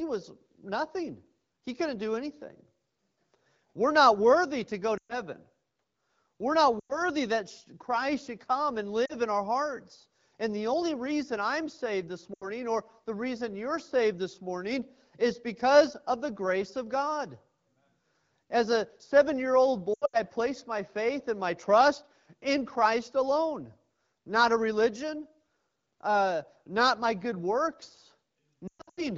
was nothing, he couldn't do anything. We're not worthy to go to heaven. We're not worthy that Christ should come and live in our hearts. And the only reason I'm saved this morning, or the reason you're saved this morning, is because of the grace of God. As a seven year old boy, I placed my faith and my trust in Christ alone, not a religion, uh, not my good works, nothing.